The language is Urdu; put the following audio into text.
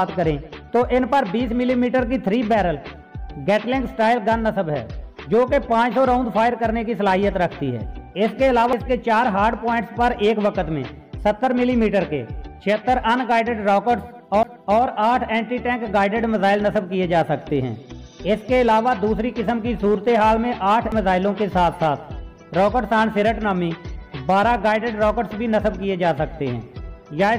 بات کریں تو ان پر بیس ملی میٹر کی three barrel Gatling style gun نصب ہے جو کہ پانچ سو راؤنڈ فائر کرنے کی صلاحیت رکھتی ہے اس کے علاوہ اس کے چار ہارڈ پوائنٹس پر ایک وقت میں ستر ملی میٹر کے چھتر ان گائیڈڈ راکٹس اور آٹھ اینٹی ٹینک گائیڈڈ میزائل نصب کیے جا سکتے ہیں اس کے علاوہ دوسری قسم کی صورتحال میں آٹھ میزائلوں کے ساتھ ساتھ راکٹ نامی بارہ گائیڈڈ راکٹس بھی نصب کیے جا سکتے ہیں یا